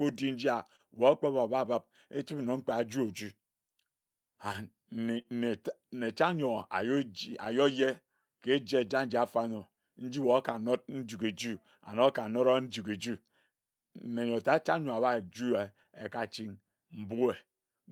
kpe di njia wae okpoba obabib echibe nong nga aju oju and ne nne tik nne chang nyea ayo eji ayo eje ke eji nyor afarnor nji wae okanod njuke eju and oka nod oyin njuke eju nyor tad chang nyor abae juea ekachin mbuea